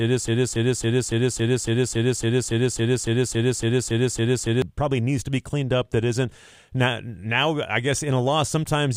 that probably needs to be cleaned up that isn't. Now, now, I guess in a loss, sometimes